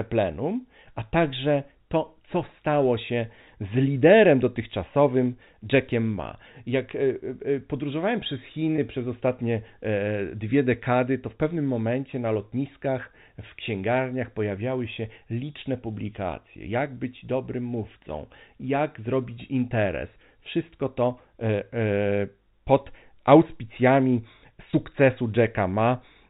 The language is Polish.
plenum, a także to, co stało się z liderem dotychczasowym Jackiem Ma. Jak e, e, e, podróżowałem przez Chiny przez ostatnie dwie dekady, to w pewnym momencie na lotniskach, w księgarniach pojawiały się liczne publikacje. Jak być dobrym mówcą, jak zrobić interes. Wszystko to pod auspicjami sukcesu Jacka Ma,